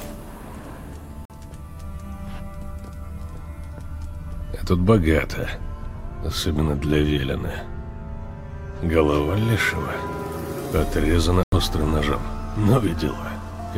А тут богато. Особенно для Велена. Голова лешего отрезана острым ножом. Но видела.